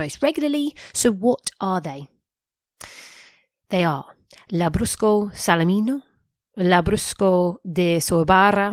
most regularly. So, what are they? They are Lambrusco Salamino, Lambrusco de Sorbara,